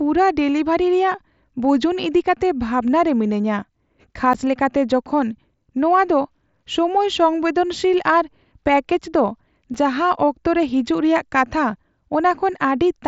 ᱯᱩᱨᱟᱹ ᱰᱮᱞᱤᱵᱷᱟᱨᱤ ᱨᱮᱭᱟᱜ ᱵᱩᱡᱩᱱ ᱤᱫᱤ ᱠᱟᱛᱮ ᱵᱷᱟᱵᱽᱱᱟ ᱨᱮ ᱢᱤᱱᱟᱧᱟ, ᱠᱷᱟᱥ ᱞᱮᱠᱟᱛᱮ ᱡᱚᱠᱷᱚᱱ ᱱᱚᱶᱟ ᱫᱚ ᱥᱚᱢᱚᱭᱼᱥᱚᱝᱵᱮᱫᱚᱱᱥᱤᱞ ᱟᱨ ᱯᱮᱹᱠᱮᱡᱽ ᱫᱚ ᱡᱟᱦᱟᱸ ᱚᱠᱛᱚ ᱨᱮ ᱦᱤᱡᱩᱜ ᱨᱮᱭᱟᱜ ᱠᱟᱛᱷᱟ ᱚᱱᱟ ᱠᱷᱚᱱ ᱟᱹᱰᱤ